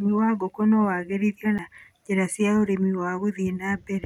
wa ngũkũ no wagĩrithio njĩra cia ũrĩmi wa gũthĩe na mbere.